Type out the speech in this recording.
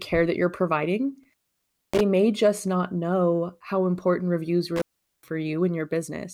care that you're providing may just not know how important reviews for you and your business